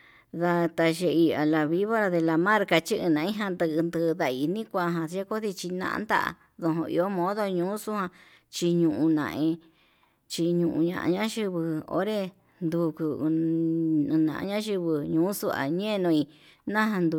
ndadayei ala vivora de la mar kachi naijan nduu, utundai ni kuanján kodi chinanda, no iho modo yuxuan chiñuu nai chinuña naxhinguo onre nduku uun na'a nayinguo moxua ñenui naján